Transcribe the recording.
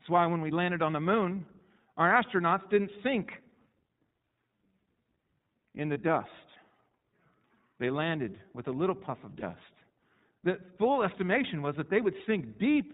That's why when we landed on the moon, our astronauts didn't sink in the dust. They landed with a little puff of dust. The full estimation was that they would sink deep